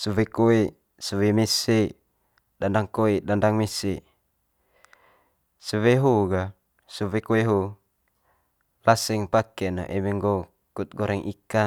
sewe koe, sewe mese, dandang koe dandang mese. Sewe ho gah sewe koe ho laseng pake'n ne eme nggo kut goreng ikang